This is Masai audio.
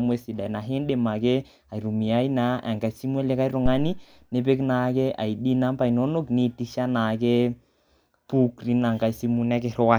esidai anashe indim ake aitumiai naa enkai simu olikai tung'ani nipik naake ID number inonok, niitish naae PUK tinang'ai simu nekiriwakini.